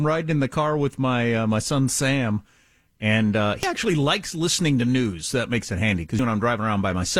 riding in the car with my uh, my son Sam, and uh, he actually likes listening to news. So that makes it handy because when I'm driving around by myself,